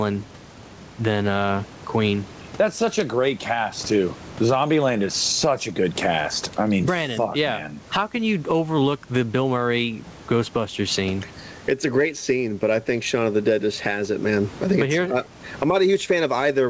Halen than uh Queen. That's such a great cast too. Zombieland is such a good cast. I mean, Brandon, fuck, yeah. Man. How can you overlook the Bill Murray Ghostbuster scene? It's a great scene, but I think Shaun of the Dead just has it, man. I think. But here, uh, I'm not a huge fan of either